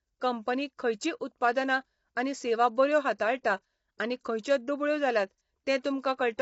Company खंयचीं उत्पादनां आनी सेवा बऱ्यो हाताळटा आनी खंयच्यो दुबळ्यो जाल्यात हें तुमकां कळटलें.